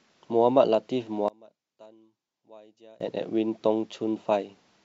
Mohamed Latiff Mohamed Tam Wai Jia and Edwin Tong Chun Fai